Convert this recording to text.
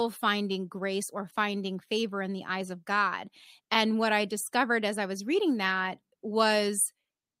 finding grace or finding favor in the eyes of God. And what I discovered as I was reading that was